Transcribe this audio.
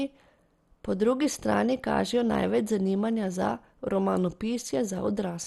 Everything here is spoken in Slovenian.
po drugi strani kažejo največ zanimanja za romanopisje za odrasle.